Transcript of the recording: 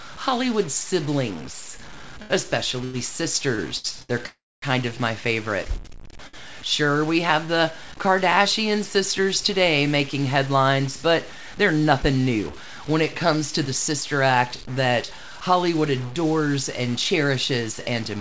Hollywood siblings, especially sisters. They're kind of my favorite. Sure, we have the Kardashian sisters today making headlines, but they're nothing new when it comes to the sister act that Hollywood adores and cherishes and